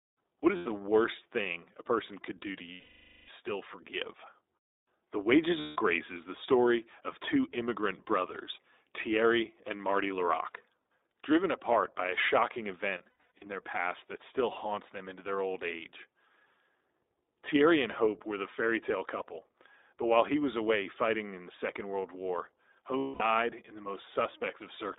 What is the worst thing a person could do to you still forgive? The Wages Grace is the story of two immigrant brothers, Thierry and Marty Laroque. Driven apart by a shocking event in their past that still haunts them into their old age. Thierry and Hope were the fairy tale couple, but while he was away fighting in the Second World War, Hope died in the most suspect of